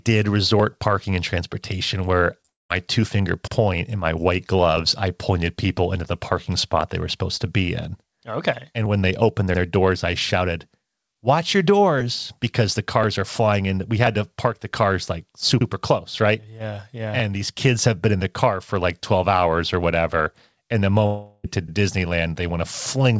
did resort parking and transportation where my two finger point and my white gloves, I pointed people into the parking spot they were supposed to be in. Okay. And when they opened their doors, I shouted, watch your doors because the cars are flying in. We had to park the cars like super close, right? Yeah, yeah. And these kids have been in the car for like 12 hours or whatever. And the moment get to Disneyland, they want to fling their